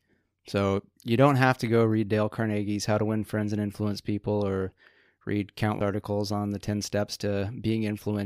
So you don't have to go read Dale Carnegie's How to Win Friends and Influence People or read countless articles on the 10 steps to being influential